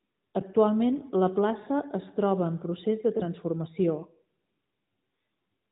Actualment la plaça es troba en procés de transformació.